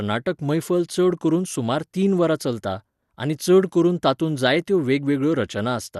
कर्नाटक मैफल चड करून सुमार तीन वरां चलता, आनी चड करून तातूंत जायत्यो वेगवेगळ्यो रचना आसतात.